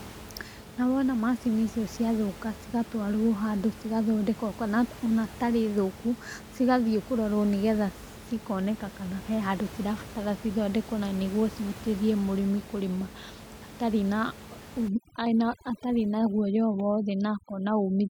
.Na wona macini icio ciathũka cigatwarwo handũ cigathondekwo. Ona citarĩ thũku cigathi kũrorwo nĩ getha cikoneka kana hehandũ cirabatara cithondekwo na nĩgũo cihotĩthĩe mũrĩmi kũrĩma atarĩ na gũoya o wothe na akona ũmithio